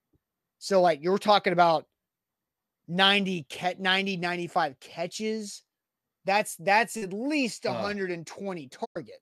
So, like, you're talking about 90, 90 95 catches. That's that's at least 120 targets.